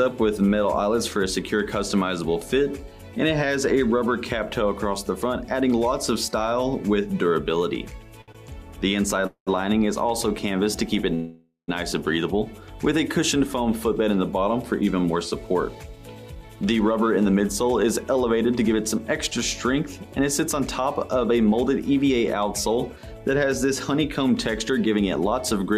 with metal eyelets for a secure customizable fit, and it has a rubber cap toe across the front, adding lots of style with durability. The inside lining is also canvas to keep it nice and breathable, with a cushioned foam footbed in the bottom for even more support. The rubber in the midsole is elevated to give it some extra strength and it sits on top of a molded EVA outsole that has this honeycomb texture giving it lots of grip